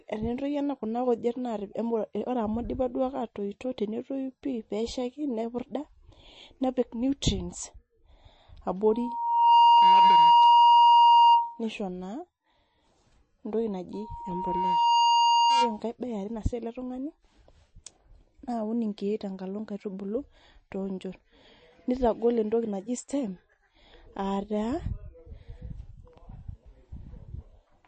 kuna kujit ore amu dipa duo ake atoito, tenetoyu pi neshaiki nepurda, nepik nutrients abori kuna kujit. Nisho naa, entoki aji empolea. Ore enkae bae eare naasita ele tung'ani, na aun inkeek tenkalo nkaitubulu. Nitagol entoki naji stem, ataa,